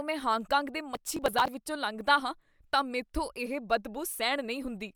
ਮੈਂ Hong Kong ਦੇ ਮੱਛੀ ਬਾਜ਼ਾਰ ਵਿੱਚੋਂ ਲੰਘਦਾ ਹਾਂ ਤਾਂ ਮੈਂਥੋਂ ਇਹ ਬਦਬੂ ਸਹਿਣ ਨਹੀਂ ਹੁੰਦੀ।